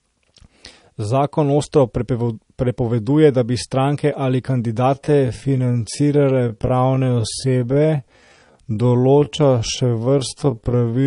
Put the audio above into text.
Zakon ostro prepoveduje, da bi stranke ali kandidate financirale pravne osebe, določa še vrsto pravil